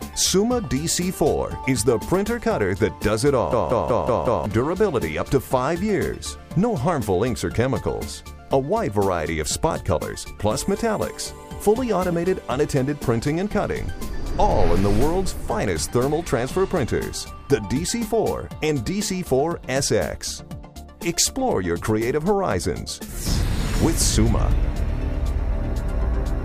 Summa DC4 is the printer cutter that does it all. durability up to five years, no harmful inks or chemicals, a wide variety of spot colors plus metallics, fully automated unattended printing and cutting, all in the world's finest thermal transfer printers, the DC4 and DC4SX. Explore your creative horizons with SUMMA.